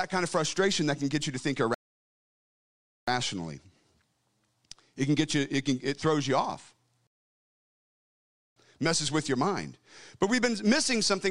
that kind of frustration that can get you to think irrationally. It can get you, it, can, it throws you off, messes with your mind. But we've been missing something.